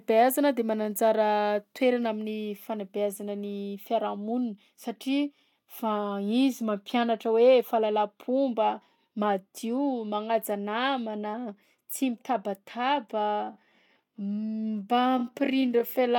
Fanabeazana de mana anjara toerana amin'ny fanabeazana ny fiarahamonina satria fa izy mampianatra hoe fahalalam-pomba, madio, magnaja namana, tsy mitabataba m- mba hampirindra